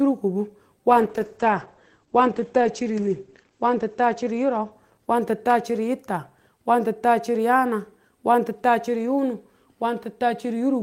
tuirukubu. wantitta. wantitta chiri wiin. wantitta chiri yurau. wantitta chiri yitta. wantitta chiri yaana. wantitta chiri yunu. wantitta chiri yurukum.